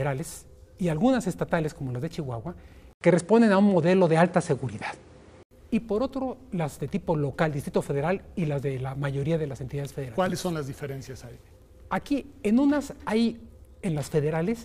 federales y algunas estatales, como las de Chihuahua, que responden a un modelo de alta seguridad y por otro las de tipo local, Distrito Federal y las de la mayoría de las entidades federales. ¿Cuáles son las diferencias ahí? Aquí, en unas hay, en las federales,